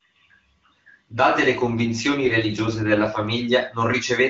Date le convinzioni religiose della famiglia, non ricevette